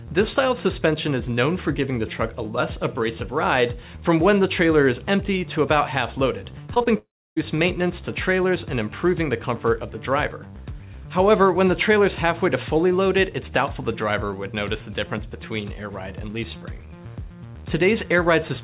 This style of suspension is known for giving the truck a less abrasive ride from when the trailer is empty to about half loaded, helping reduce maintenance to trailers and improving the comfort of the driver. However, when the trailer's halfway to fully loaded, it's doubtful the driver would notice the difference between air ride and leaf spring. Today's air ride